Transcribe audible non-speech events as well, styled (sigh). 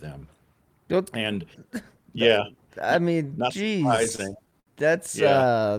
them. and (laughs) yeah, I mean, not geez, surprising. That's yeah. uh,